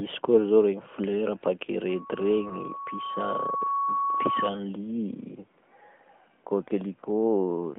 misy koa zao regny fleur paquerette regny, pisa pissenlit i, coquelicot ô,